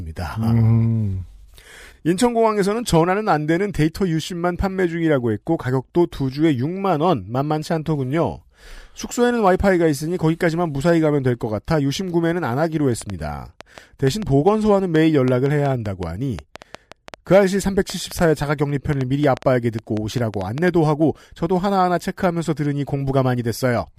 음. 인천공항에서는 전화는 안 되는 데이터 유심만 판매 중이라고 했고 가격도 두 주에 6만 원 만만치 않더군요. 숙소에는 와이파이가 있으니 거기까지만 무사히 가면 될 것 같아 유심 구매는 안 하기로 했습니다. 대신 보건소와는 매일 연락을 해야 한다고 하니 그 아저씨 374의 자가격리편을 미리 아빠에게 듣고 오시라고 안내도 하고 저도 하나하나 체크하면서 들으니 공부가 많이 됐어요.